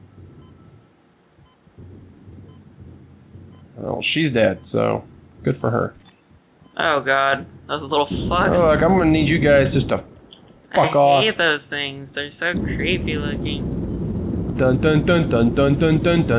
Well, she's dead, so good for her. Oh god, those little fucks. Oh, look, I'm gonna need you guys just to fuck I off. I hate those things. They're so creepy looking. Dun dun dun dun dun dun dun dun